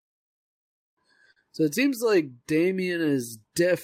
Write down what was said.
So it seems like Damian is definitely